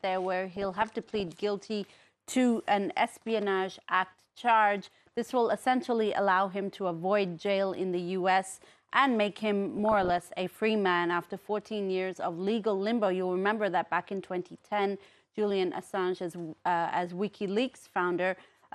there where he'll have to plead guilty to an Espionage Act charge. This will essentially allow him to avoid jail in the U.S. and make him more or less a free man after 14 years of legal limbo. You'll remember that back in 2010, Julian Assange, as, uh, as WikiLeaks founder,